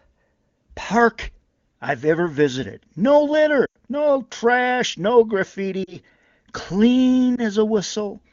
park I've ever visited. No litter, no trash, no graffiti, clean as a whistle,